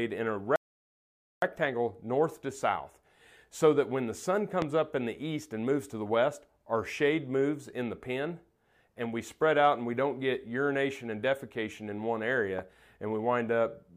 in a rectangle north to south so that when the sun comes up in the east and moves to the west, our shade moves in the pen and we spread out and we don't get urination and defecation in one area and we wind up